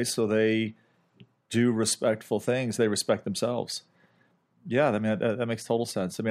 so they do respectful things, they respect themselves. Yeah, I mean that, that makes total sense. I mean,